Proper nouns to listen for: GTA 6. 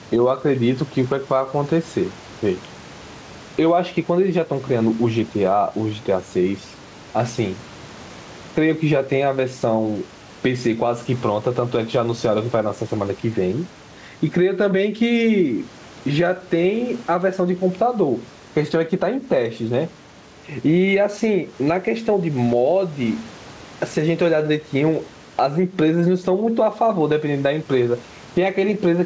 eu acredito que o que é que vai acontecer. Vê, Eu acho que quando eles já estão criando o GTA, o GTA 6, assim, creio que já tem a versão PC quase que pronta, tanto é que já anunciaram que vai lançar semana que vem. E creio também que já tem a versão de computador. A questão é que está em testes, né? E assim, na questão de mod, se a gente olhar direitinho, as empresas não são muito a favor, dependendo da empresa. Tem aquela empresa